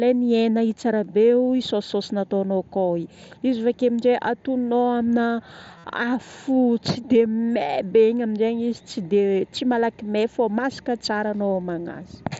alaigna i hena i tsara be io i saosisaosy nataonao akao igny. Izy vake amin'izay atononao amina afo tsy dia may be igny amin'izay izy tsy dia- tsy malaky may fô masaka tsara anao homagna azy.